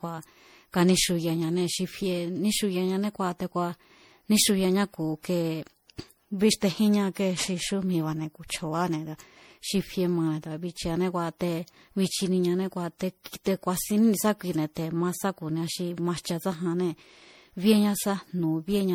kua̱ káníxuyañanée̱ xi fie níxuyañané te̱ku̱a̱ níxuyañá ku̱ kee bíxtejínña kée xi xúmiba̱ne̱ ku̱ chjo̱báne̱ xi fiemabane̱ te̱ku̱a̱ bichiané kua̱ te̱ bichiniñané te̱ te̱ ku̱a̱sinní ni̱sákuine̱ te̱ ma sáku̱nia xi majcha tsájanbí bíéñá sá jnu̱